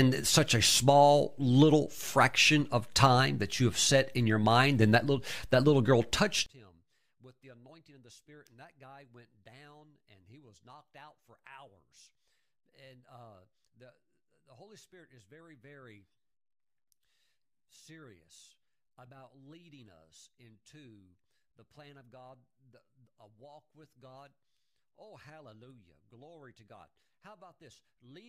in such a small little fraction of time that you have set in your mind then that little that little girl touched him with the anointing of the spirit and that guy went down and he was knocked out for hours and uh, the the Holy Spirit is very, very serious about leading us into the plan of God, the, a walk with God. Oh, hallelujah. Glory to God. How about this? Leading